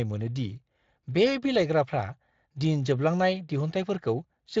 मोनो दि बे बिलाइग्राफ्रा दिन जोबलांनाय दिहुनथायफोरखौ